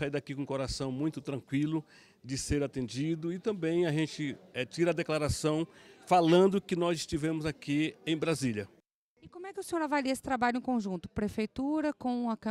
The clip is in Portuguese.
saí daqui com o coração muito tranquilo de ser atendido e também a gente é, tira a declaração falando que nós estivemos aqui em Brasília. E como é que o senhor avalia esse trabalho em conjunto, prefeitura com a